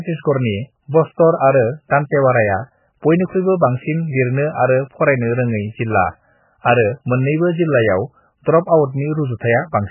छत्तीसगढ़नि बस्तर आरो दंतेवाड़ाया बयनिख्रुइबो बांसिन लिरनो आरो फरायनो रोङै जिल्ला आरो मोननैबो जिल्लायाव ड्रपआउटनि रुजुथाया